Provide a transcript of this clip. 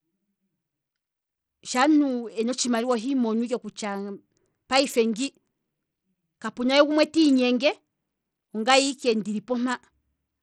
sha omuntu ena otshimaliwa ohiimono ike kutya payife ngii, kapuna gumwe tiinyenge, ongaye ike ndili po mpaa,